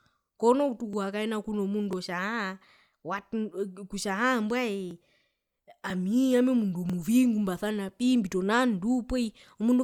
kono utu okuhakaena kuno mundu otja aa what otjavii mbwae ami aami omundu omuvii ngumbasanapi mbitona ovanduu poo iye omundu